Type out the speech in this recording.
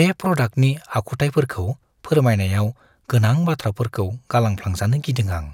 प्रडाक्टनि आखुथायफोरखौ फोरमायनायाव गोनां बाथ्राफोरखौ गालांफ्लांजानो गिदों आं।